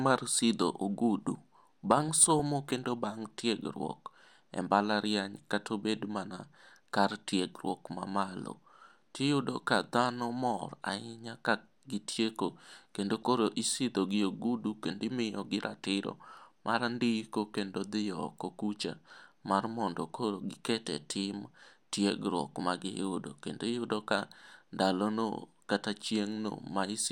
mar sidho ogudu, bang' somo kendo bang' tiegruok, e mbalariany kata obed mana kar tiegruok ma malo, tiyudo ka dhano mor ahinya ka gitieko kendo koro isidhogi ogudu kendo imiyogi ratiro mar ndiko kendo dhi oko kucha mar mondo koro giket e tim tiegruok ma giyudo. Kendo iyudo ka ndalono, kata chieng'no ma